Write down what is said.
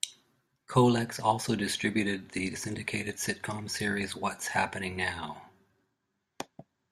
Colex also distributed the syndicated sitcom series What's Happening Now!!